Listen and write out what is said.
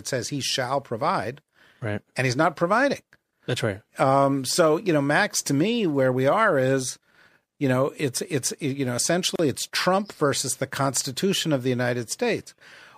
says he shall provide, right? And he's not providing. That's right. Um, so you know, Max, to me, where we are is, you know, it's it's you know, essentially, it's Trump versus the Constitution of the United States.